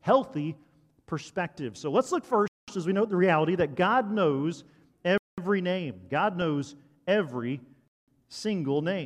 healthy perspective. So, let's look first as we note the reality that God knows every name, God knows every single name.